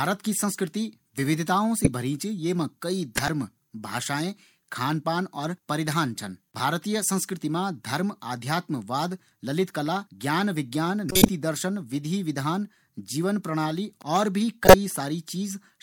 भारत की संस्कृति विविधताओं से भरी च। ये मा कई धर्म, भाषऐं, खानपान और परिधान छन। भारतीय संस्कृति मा धर्म, आध्यात्म, वाद, ललित, कला, ज्ञान, विज्ञान, नीति, दर्शन, विधि, विधान, जीवन प्रणाली और भी कई सारी चीज